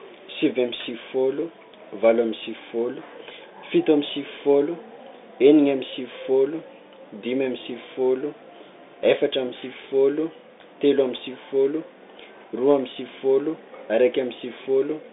sivy amby sivifôlo, valo amby sivifôlo, fito amby sivifôlo, eniny amby sivifôlo, dimy amby sivifôlo, efatra amby sivifôlo, telo amby sivifôlo, roa amby sivifôlo, araiky amby sivifôlo,